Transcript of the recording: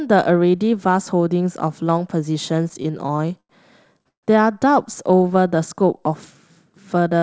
the already vast holdings of long positions in oil there are doubts over the scope of further